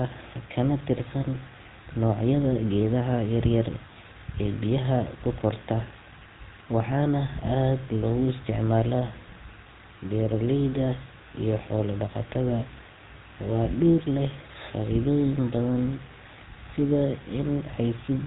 ah kanatirsan nocyada gedaha yaryar ee biyaha kukorta ,wxana ad logu isticmala beraleyda iyo xolo daqatada waa dir leh faidoyin badan sitha in ay